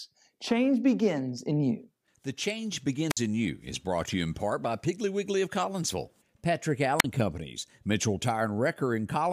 Change begins in you. The Change Begins in You is brought to you in part by Piggly Wiggly of Collinsville, Patrick Allen Companies, Mitchell Tire and Wrecker in